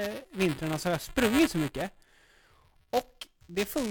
eh, vintrarna så har jag sprungit så mycket. Och det funkar